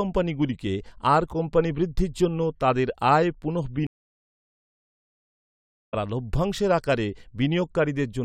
কোম্পানিগুলিকে আর কোম্পানির বৃদ্ধির জন্য, তাদের আয় পুনঃবিনিয়োগ তারা লভ্যাংশের আকারে বিনিয়োগকারীদের